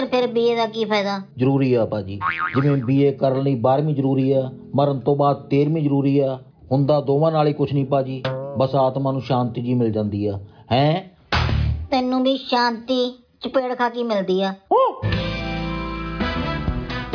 ਫਿਰ ਬੀਏ ਦਾ ਕੀ ਫਾਇਦਾ ਜ਼ਰੂਰੀ ਆ ਭਾਜੀ ਜਿਵੇਂ ਬੀਏ ਕਰਨ ਲਈ 12ਵੀਂ ਜ਼ਰੂਰੀ ਆ ਮਰਨ ਤੋਂ ਬਾਅਦ 13ਵੀਂ ਜ਼ਰੂਰੀ ਆ ਹੁੰਦਾ ਦੋਵਾਂ ਨਾਲ ਹੀ ਕੁਝ ਨਹੀਂ ਭਾਜੀ ਬਸ ਆਤਮਾ ਨੂੰ ਸ਼ਾਂਤੀ ਜੀ ਮਿਲ ਜਾਂਦੀ ਆ ਹੈ ਤੈਨੂੰ ਵੀ ਸ਼ਾਂਤੀ ਚਪੇੜ ਖਾ ਕੇ ਮਿਲਦੀ ਆ